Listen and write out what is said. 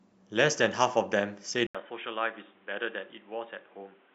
less than half of them say their social life is better than it was at home